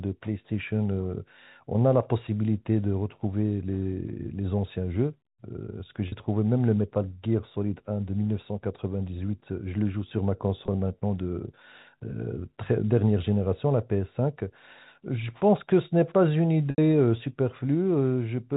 de PlayStation, euh, on a la possibilité de retrouver les, les anciens jeux. Euh, ce que j'ai trouvé, même le Metal Gear Solid 1 de 1998, je le joue sur ma console maintenant de euh, très- dernière génération, la PS5. Je pense que ce n'est pas une idée euh, superflue. euh, je peux